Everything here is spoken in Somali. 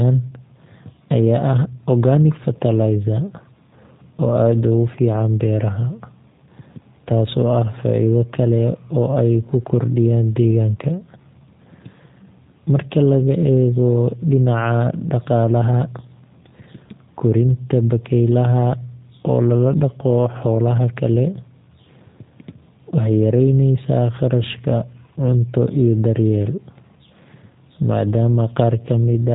ayaa ah organic fertilizer oo aad ugu fiican beeraha, taasoo ah faa’iido kale oo ay ku kordhiyaan deegaanka. Marka laga eego dhinaca dhaqaalaha, korinta bakaylaha oo lala dhaqo xoolaha kale waxay yaraynaysaa kharashka cunto iyo daryeel, maadaama